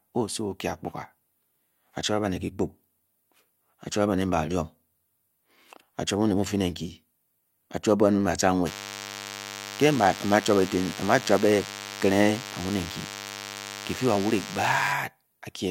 e osowor o kyi yor akpuga chuabe baned dikpo, achuabe baned mbe be ha ruom achuabe oned mu ofi nong ki, achuab bwan mo be ba tca nwet, ken-ba amu-a achuabe eti ene wmura chube kirenghe amu neng ki, kife i, a woreh gbadd akyie,